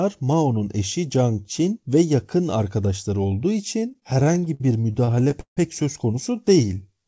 Mao'nun eşi Jiang Qin ve yakın arkadaşları olduğu için herhangi bir müdahale pek söz konusu değil.